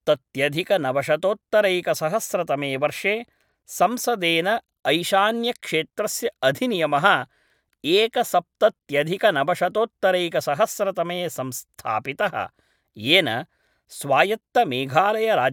एकसप्तत्यधिकनवशतोत्तरैकसहस्रतमे वर्षे संसदेन ऐशान्यक्षेत्रस्य अधिनियमः एकसप्तत्यधिकनवशतोत्तरैकसहस्रतमे संस्थापितः, येन स्वायत्तमेघालयराज्यस्य